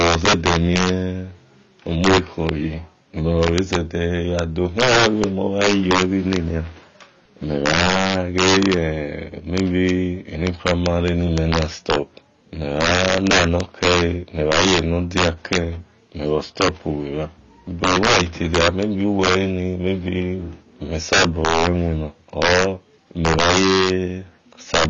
zie memukho yi, ni mhe zede yado khian, uwe memhan yo egini nia eni primary ni mena stop mhe bha la-eno kere mhe bha la-eno khere mhe bhe ye-eno-diko mhe bhos stopu bhe-bha bubha gha tie dia he maybe uwe heni mhe sobor lue-iwina or mhe bha sabor